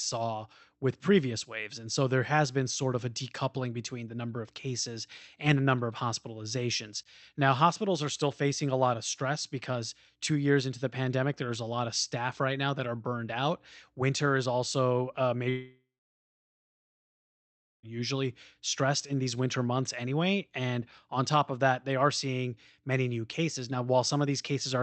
saw with previous waves. And so there has been sort of a decoupling between the number of cases and the number of hospitalizations. Now, hospitals are still facing a lot of stress because two years into the pandemic, there's a lot of staff right now that are burned out. Winter is also a major usually stressed in these winter months anyway. And on top of that, they are seeing many new cases. Now, while some of these cases are